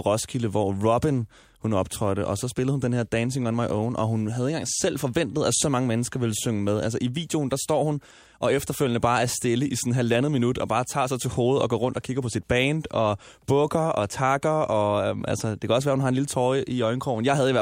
Roskilde, hvor Robin hun optrådte, og så spillede hun den her Dancing on My Own, og hun havde ikke engang selv forventet, at så mange mennesker ville synge med. Altså i videoen, der står hun, og efterfølgende bare er stille i sådan halvandet minut, og bare tager sig til hovedet og går rundt og kigger på sit band, og bukker og takker, og øhm, altså, det kan også være, hun har en lille tårer i øjenkrogen. Jeg havde i hvert